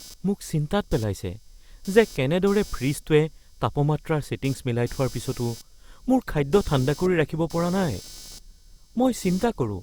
মোক চিন্তাত পেলাইছে যে কেনেদৰে ফ্ৰিজটোৱে তাপমাত্ৰাৰ ছেটিংছ মিলাই থোৱাৰ পিছতো মোৰ খাদ্য ঠাণ্ডা কৰি ৰাখিব পৰা নাই – মই চিন্তা কৰো